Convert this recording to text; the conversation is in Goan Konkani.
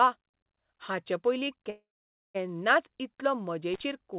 हाचेपयलीं केन्नाच इतलो मजेशीर